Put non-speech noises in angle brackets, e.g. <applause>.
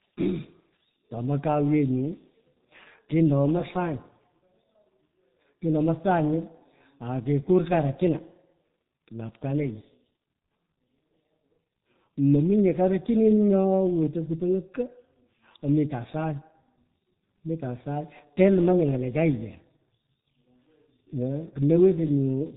<unintelligible> otombo kau ye nyou. Kenoghoi akekor maa sany, kinoghe, maa sang. Karaching nyo weter mitan sany karachinin sany to aphane yri. Mominye mutong'ei ko, omitan telumanyi ngalechan. yi nyaa, com, kumewete nyu